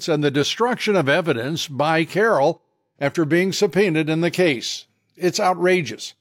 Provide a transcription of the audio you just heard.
and the destruction of evidence by Carroll after being subpoenaed in the case. It's outrageous.